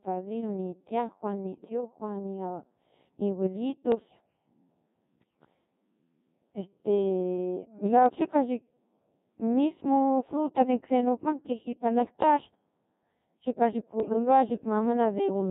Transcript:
madrina ni tiajuan ni tojuan ni abuelitos este alhuak yeka mismo den tlen majke ompa in altar yeka yi kololua yeka mamana de emo